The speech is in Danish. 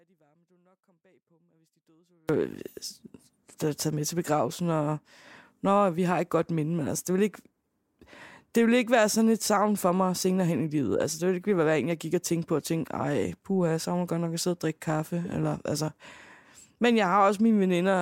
ville jeg øh, tage med til begravelsen og nå, vi har ikke godt minde, men altså, det vil ikke, det vil ikke være sådan et savn for mig senere hen i livet. Altså, det vil ikke være en, jeg gik og tænkte på og tænkte, ej, puha, jeg godt nok at sidde og drikke kaffe. Eller, altså. Men jeg har også mine veninder,